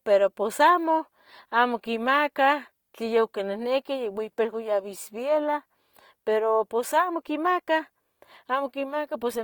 pero pos amo, amo quimacah, quiyaui quinihniqui ipilua yaui bisbiela, pero pos amo quimacah, amo quimaca pos